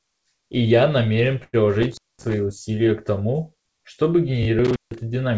И я намерен приложить усилия к тому, чтобы генерировать динамику.